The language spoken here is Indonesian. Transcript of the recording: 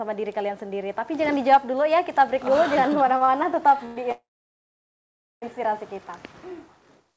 sama diri kalian sendiri? Tapi jangan dijawab dulu ya, kita break dulu oh. jangan kemana mana tetap di inspirasi kita.